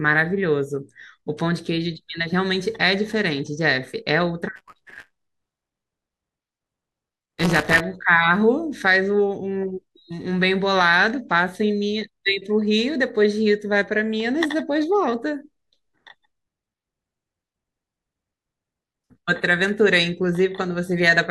maravilhoso. O pão de queijo de Minas realmente é diferente, Jeff, é outra. Eu já pego o carro, faz o- um, um bem bolado, passa em Minas, vem pro Rio, depois de Rio tu vai para Minas e depois volta. Outra aventura, inclusive, quando você vier da